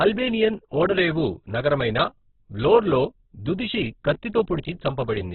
Albanian ఓడరేవు నగరమైన వ్లోర్లో దుదుషి కత్తితో పొడిచి చంపబడింది.